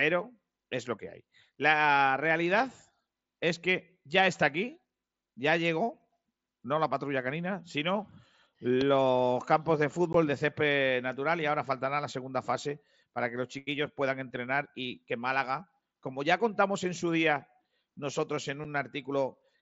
Pero es lo que hay. La realidad es que ya está aquí, ya llegó, no la patrulla canina, sino los campos de fútbol de césped natural y ahora faltará la segunda fase para que los chiquillos puedan entrenar y que Málaga, como ya contamos en su día nosotros en un artículo